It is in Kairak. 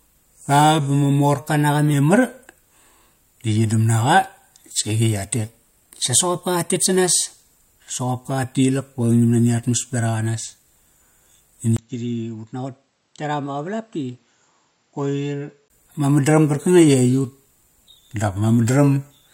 Ba, ba ma morka naqa memar, di yi dam naqa, natk siqi ya tet. Sa soqopka qa tet sanas, soqopka qa tilak pa qang ngiam nani atmas beraqanas. I nitk kri, ut naqot yarap ma qavalap ti qoir ma madaram qarkanga i aiyut dap ma madaram